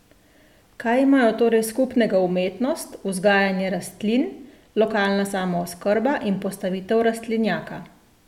Kaj imajo torej skupnega umetnost, vzgajanje rastlin, lokalna samooskrba in postavitev rastlinjaka?